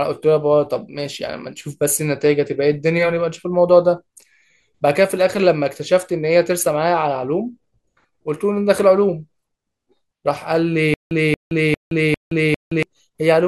قلت له يا بابا طب ماشي يعني ما نشوف بس النتائج هتبقى ايه الدنيا ونبقى نشوف الموضوع ده بعد كده في الاخر لما اكتشفت ان هي ترسى معايا على علوم قلت له ان انا داخل علوم راح قال لي دي هي علوم